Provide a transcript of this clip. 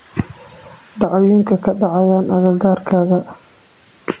Dhacdooyinkee ka dhacaya agagaarkayga?